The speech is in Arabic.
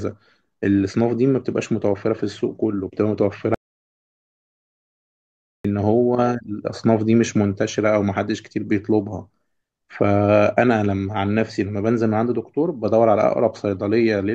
الاصناف دي ما بتبقاش متوفره في السوق كله بتبقى متوفره لان هو الاصناف دي مش منتشره او محدش كتير بيطلبها فانا لما عن نفسي لما بنزل من عند دكتور بدور على اقرب صيدليه